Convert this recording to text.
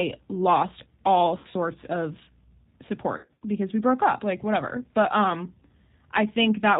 lost all sorts of support because we broke up, like whatever. But um I think that